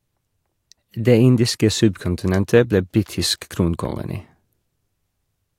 Det indiske subkontinentet ble britisk kronkoloni.